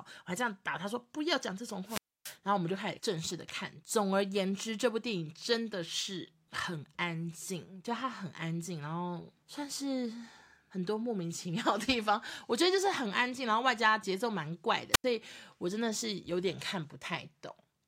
我还这样打他，说不要讲这种然后我们就开始正式的看。总而言之，这部电影真的是很安静，就它很安静，然后算是。很多莫名其妙的地方，我觉得就是很安静，然后外加节奏蛮怪的，所以我真的是有点看不太懂。